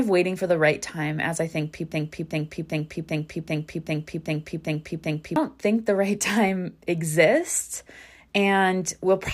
of waiting for the right time, as I think people don't think the right time exists and we'll